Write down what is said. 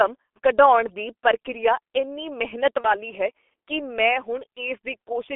ਕਢਵਾਉਣ ਦੀ ਪ੍ਰਕਿਰਿਆ ਇੰਨੀ ਮਿਹਨਤ ਵਾਲੀ ਹੈ ਕੀ ਮੈਂ ਹੁਣ ਇਸ ਦੀ ਕੋਸ਼ਿਸ਼